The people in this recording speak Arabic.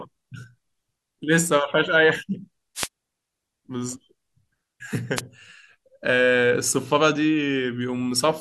لسه ما فيهاش أي حاجة آه، الصفارة دي بيقوم مصفر